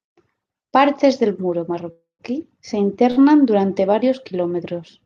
Partes del muro marroquí se internan durante varios km.